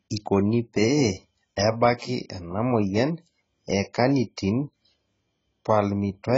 ikoni pee ebaki ena moyian e carnitine